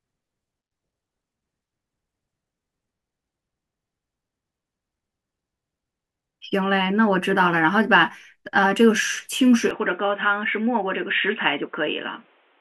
行嘞，那我知道了，然后就把呃这个水清水或者高汤是没过这个食材就可以了，